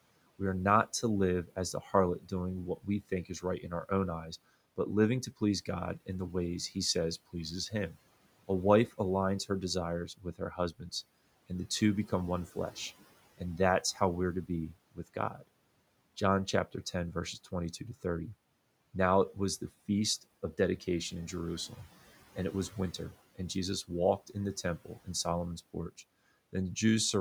We are not to live as the harlot doing what we think is right in our own eyes, but living to please God in the ways he says pleases him. A wife aligns her desires with her husband's, and the two become one flesh. And that's how we're to be with God. John chapter 10, verses 22 to 30. Now it was the feast of dedication in Jerusalem, and it was winter and Jesus walked in the temple in Solomon's porch. Then the Jews